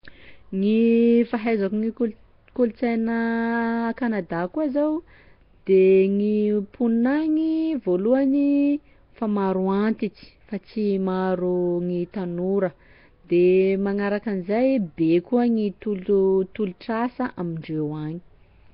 Gny fahaizako gny kol- kolontsaina a- Kanada koa zao de gny mponina agny voalohany fa maro antitsy fa tsy maro gny tanora, de magnaraka an'izay be koa gny tolo- tolotr'asa amindreo agny.